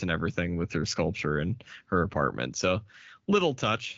and everything with her sculpture in her apartment. So, little touch.